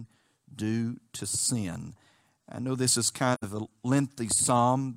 due to sin. I know this is kind of a lengthy psalm,